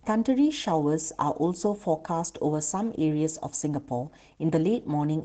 thundery showers are also forecast over some areas of Singapore in the late morning